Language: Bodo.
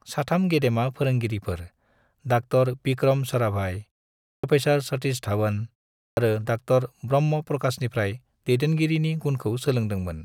साथाम गेदेमा फोरोंगिरिफोर- डॉ विक्रम साराभाई, प्रो सतीश धवन आरो डॉ ब्रह्म प्रकाशनिफ्राय दैदेनगिरिनि गुनखौ सोलोंदों मोन। ।